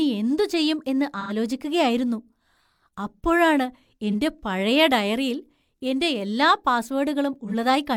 എന്തുചെയ്യും എന്ന് ആലോചിക്കുകയായിരുന്നു; അപ്പോഴാണ് എന്‍റെ പഴയ ഡയറിയില്‍ എൻ്റെ എല്ലാ പാസ്വേഡുകളും ഉള്ളതായി